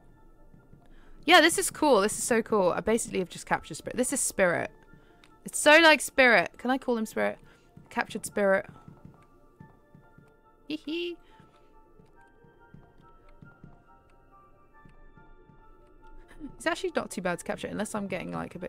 Yeah, this is cool. This is so cool. I basically have just captured Spirit. This is Spirit. It's so like Spirit. Can I call him Spirit? Captured Spirit. Hee hee. It's actually not too bad to capture unless I'm getting like a bit